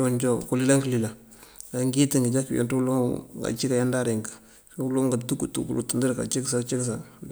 cíwun okalinan këlilaŋ ná ngëyët kacii ţël ajá cík yandaarink uloŋ ngëë káatúkëtuk, ngëlutadër, kacësá këcësá, mëëme